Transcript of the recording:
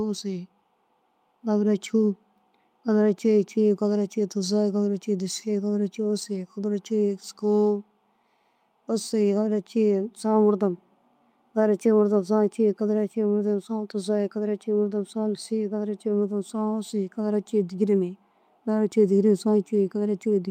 ussu. Kadara cûu kadara cûu ye saã cûu kadara cûu ye saã tuzoo kadara cûu ye saã disii kadara cûu ye saã ussu kadara cûu ye saã murdom ye kadara cûu ye murdom saã cûu kadara cûu ye murdom saã tuzoo kadara cûu ye murdom saã disii kadara cûu ye murdom saã ussu kadara cûu ye dîgirem ye kadara cûu ye dîgirem saã cûu kadara cûu ye